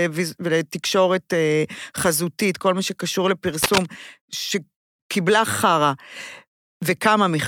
לתקשורת אה, חזותית, כל מה שקשור לפרסום, שקיבלה חרא, וקמה